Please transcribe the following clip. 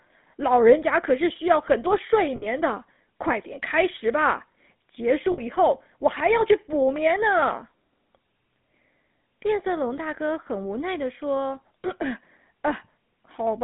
老人家可是需要很多睡眠的，快点开始吧。结束以后，我还要去补眠呢。”变色龙大哥很无奈的说：“啊，好